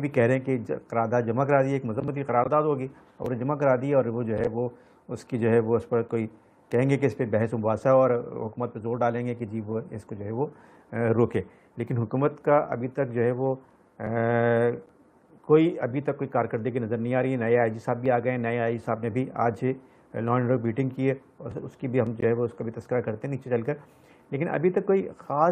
भी कह रहे हैं कि करारदाद जमा करा दी एक मजम्मती करारदाद होगी और जमा करा दी और वो जो है वो उसकी जो है वो उस पर कोई कहेंगे कि इस पर बहस मुबासा और हुकूमत पर जोर डालेंगे कि जी वो इसको जो है वो रोके लेकिन हुकूमत का अभी तक जो है वो आ, कोई अभी तक कोई कारकर्दगी नज़र नहीं आ रही है नए आई जी साहब भी आ गए नए आई जी साहब ने भी आज लॉ एंड ऑर्डर मीटिंग की है और उसकी भी हम जो है वो उसका भी तस्करा करते हैं नीचे चल कर लेकिन अभी तक कोई ख़ास